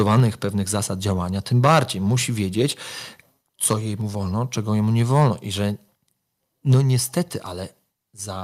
zakodowanych pewnych zasad działania, tym bardziej musi wiedzieć, co jemu wolno, czego jemu nie wolno i że no niestety, ale za